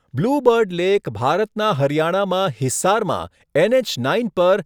blue Bird Lake ભારતના હરિયાણામાં હિસારમાં એનએચ નાઇન પર